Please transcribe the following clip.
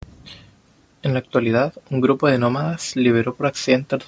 En la actualidad, un grupo de nómadas liberó por accidente a los